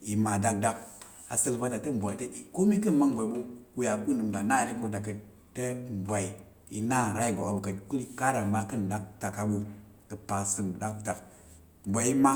i ma dakdak. Asa̱l vata "komi" ka̱ mak mbwaai ɓu ka̱ uya ku nəm ga na nra ìgwak ta ka̱t te i ya ka̱ na nra ìgwak a ɓu ka̱t ka̱kul iya ka̱ "kara" n ɓa ka̱ ɗaktak á ɓu. Mbwai i mak